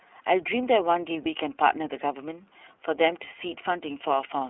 I dream that one day we can partner the Government for them to seed funding for our